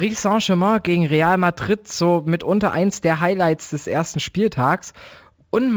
Paris Saint-Germain gegen Real Madrid, so mitunter eins der Highlights des ersten Spieltags. Und